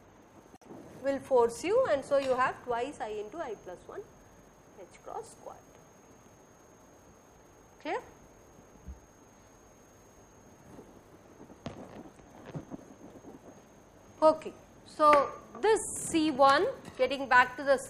will force you and so you have twice i into i plus 1 h cross squared. Clear? Okay. So, this C1 getting back to the